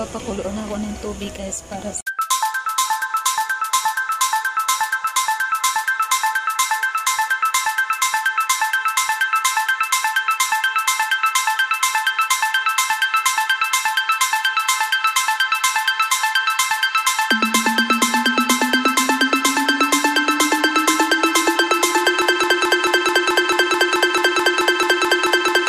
papakuloan ako ng tubig guys para sa